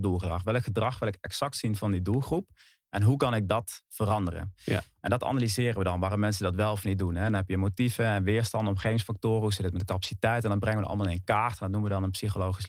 doelgedrag? Welk gedrag wil ik exact zien van die doelgroep? En hoe kan ik dat veranderen? Ja. En dat analyseren we dan, waarom mensen dat wel of niet doen. Hè? Dan heb je motieven en weerstand, omgevingsfactoren, hoe zit het met de capaciteit? En dan brengen we het allemaal in kaart. En dat noemen we dan een psychologisch